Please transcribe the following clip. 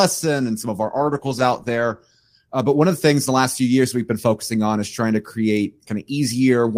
lesson and some of our articles out there. Uh, but one of the things the last few years we've been focusing on is trying to create kind of easier